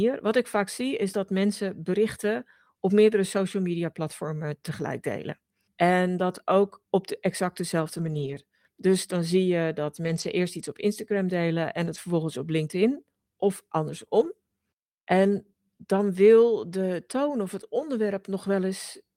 Wat ik vaak zie is dat mensen berichten op meerdere social media platformen tegelijk delen. En dat ook op de exact dezelfde manier. Dus dan zie je dat mensen eerst iets op Instagram delen en het vervolgens op LinkedIn of andersom. En dan wil de toon of het onderwerp nog wel eens